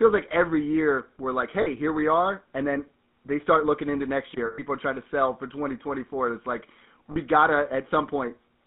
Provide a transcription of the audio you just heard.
feels like every year we're like, hey, here we are. And then they start looking into next year people are trying to sell for 2024. And it's like, we got to at some point